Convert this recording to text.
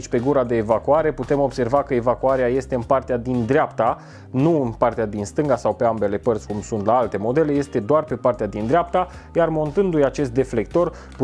pe gura de evacuare. Putem observa că evacuarea este în partea din dreapta, nu în partea din stânga sau pe ambele părți cum sunt la alte modele, este doar pe partea din dreapta, iar montându-i acest deflector